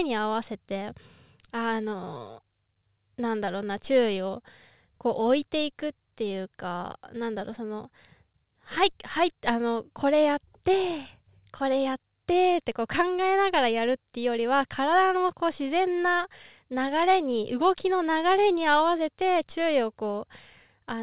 に合わせてあのなんだろうな注意をこう置いていくっていうかなんだろうそのはいはいあのこれやってこれやってってこう考えながらやるっていうよりは体のこう自然な流れに動きの流れに合わせて注意をこうあ